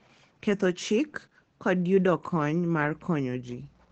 Ketho chik, kod yudo kony mar konyo ji